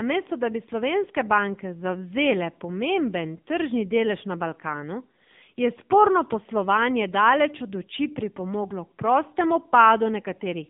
namesto da bi slovenske banke zavzele pomemben tržni delež na Balkanu, je sporno poslovanje daleč od oči pripomoglo k prostemu padu nekaterih